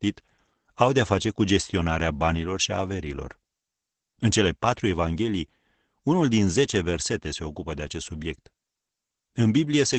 au de-a face cu gestionarea banilor și a averilor. În cele patru evanghelii, unul din zece versete se ocupă de acest subiect. În Biblie se